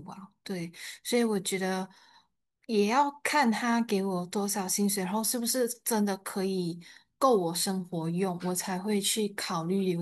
啊。对，所以我觉得也要看他给我多少薪水，然后是不是真的可以够我生活用，我才会去考虑留